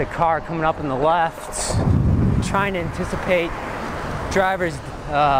a car coming up on the left. I'm trying to anticipate driver's uh,